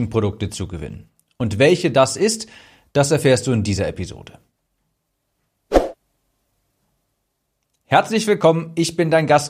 Coaching-Produkte zu gewinnen. Und welche das ist, das erfährst du in dieser Episode. Herzlich willkommen, ich bin dein